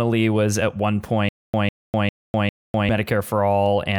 was at one point Medicare for all